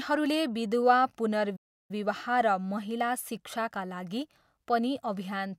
उनीहरूले विधवा पुनर्विवाह र महिला शिक्षाका लागि पनि अभियान